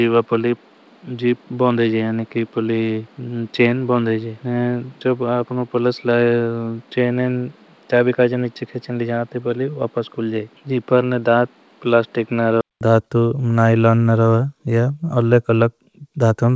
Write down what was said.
बन देजे पली। चेन बन देजे आपने पलस ले चेन ने चाबी काजी निची खेचें। ले जाना ती पली वापस खुल जे ने दाद प्लास्टिक ना रहा। है धातु नाईलॉन ना रहा है या अले कलक धातुन